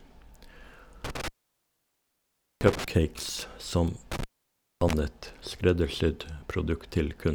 cupcakes som annet skreddersydd produkt til